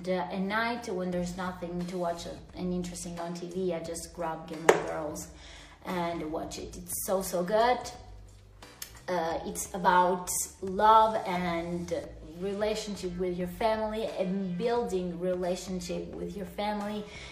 uh, at night when there's nothing to watch uh, an interesting on TV I just grab Gilmore Girls and watch it it's so so good uh, it's about love and relationship with your family and building relationship with your family